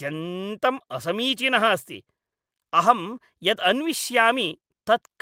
अत्यन्तं असमीचीनः अस्ति। अहं यत् अन्विष्यामि तत्